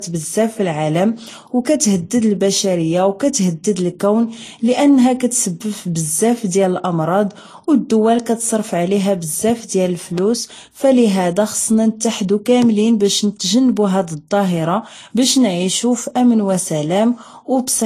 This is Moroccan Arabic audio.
بزاف في العالم. وتهدد البشريه وتهدد الكون. لانها كتسبب بزااف ديال الامراض والدول كتصرف عليها بزاف ديال الفلوس فلهدا خاصنا نتحركو كاملين باش نتجنب هذا الظاهره باش نعيشو في امن وسلام وبصحه